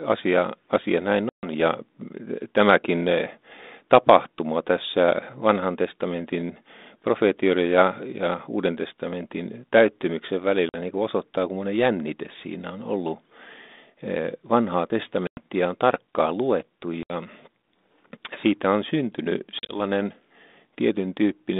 asia, asia näin on ja tämäkin eh, tapahtuma tässä vanhan testamentin profeetioiden ja, ja uuden testamentin täyttymyksen välillä niin osoittaa, kuinka jännite siinä on ollut. Eh, Vanhaa testamenttia on tarkkaan luettu ja siitä on syntynyt sellainen tietyn tyyppinen